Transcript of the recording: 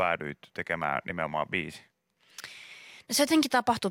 päädyit tekemään nimenomaan biisi? No se jotenkin tapahtui